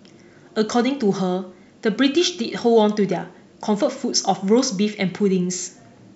according to her the British did hold on to their comfort foods of roast beef and puddings